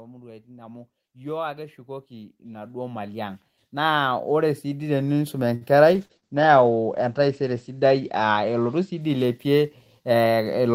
toomuruaitin amuu iyiok ake eshukoki inaduo mali ang naa ore sii tenisuum enkerai neyau entaisere sidai aa elotu sii dii ailepie ilo